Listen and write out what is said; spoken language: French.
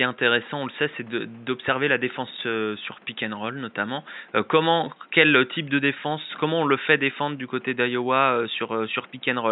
est intéressant, on le sait, c'est d'observer la défense sur pick and roll notamment. comment, quel type de défense, comment on le fait défendre du côté d'Iowa sur sur pick and roll